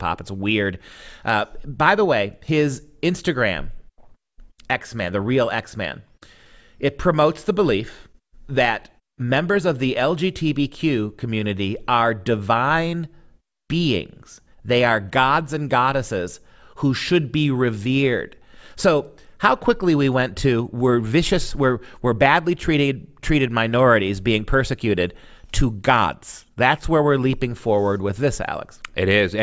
It's weird. Uh, by the way, his Instagram, X Man, the real X Man, it promotes the belief that members of the LGBTQ community are divine beings. They are gods and goddesses who should be revered. So how quickly we went to we're vicious, we're, we're badly treated, treated minorities being persecuted to gods. That's where we're leaping forward with this, Alex. It is. And,